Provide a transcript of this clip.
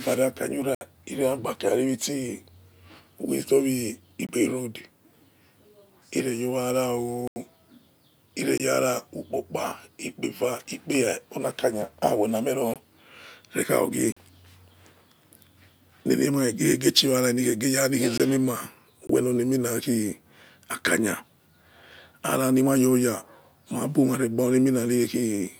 irera gbakan yare itsi wisdom nor wor wi igbe road ireyorwaro o̠ ireyara ukpe okpa ukpe eva ukpe ere oni akaya awename ror nekhogie nikhere uwara re rikhege ra mema wenoni emina khi akanya aranimayoya mabu mare gbaoni eminare khi